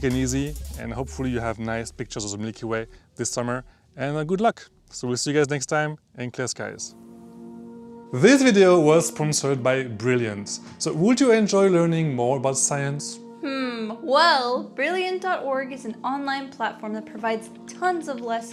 and easy, and hopefully you have nice pictures of the Milky Way this summer and uh, good luck. So we'll see you guys next time and clear skies. This video was sponsored by Brilliant. So would you enjoy learning more about science? Well, Brilliant.org is an online platform that provides tons of lessons